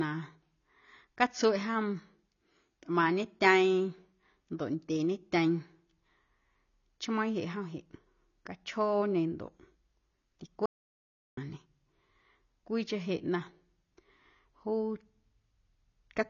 na catsueꞌ jom tꞌmaaⁿñetyeeⁿ ndoꞌ ndyeeñetyeeⁿ chmeiiⁿ jeꞌ jom jeꞌ cachjooñe ndoꞌ ticueeꞌcheⁿ tꞌmaaⁿñe cwiicheⁿ na juu